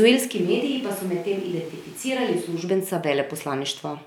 Venezuelski mediji pa so medtem identificirali uslužbenca veleposlaništva.